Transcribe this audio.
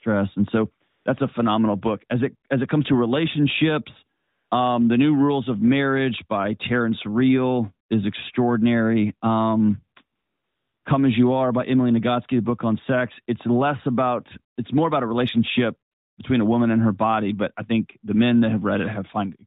stress. And so that's a phenomenal book. As it as it comes to relationships, um, The New Rules of Marriage by Terrence Real is extraordinary. Um, Come as You Are by Emily Nagoski, the book on sex. It's less about, it's more about a relationship between a woman and her body, but I think the men that have read it have find